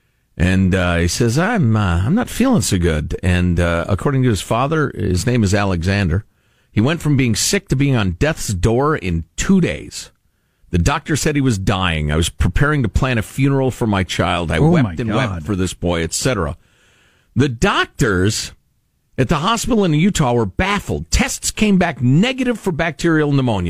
and uh, he says I'm uh, I'm not feeling so good. And uh, according to his father, his name is Alexander. He went from being sick to being on death's door in two days. The doctor said he was dying. I was preparing to plan a funeral for my child. I oh wept and God. wept for this boy, etc. The doctors at the hospital in Utah were baffled. Tests came back negative for bacterial pneumonia.